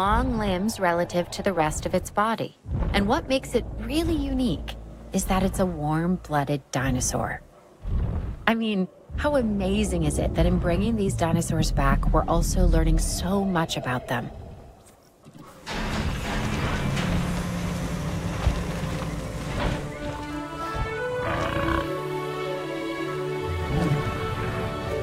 long limbs relative to the rest of its body. And what makes it really unique is that it's a warm-blooded dinosaur. I mean, how amazing is it that in bringing these dinosaurs back, we're also learning so much about them?